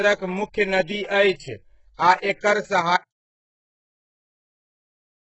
मुख्य नदी अछि आ एकर सहायक